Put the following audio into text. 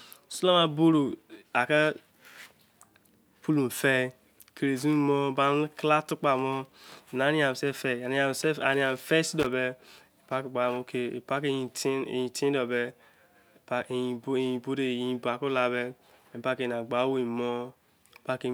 boro anke, polo fei kerosene mo. ba kala tukpa nor. Hanians kpo fei alse fei se mme pake yein fenunu ye bo kfe me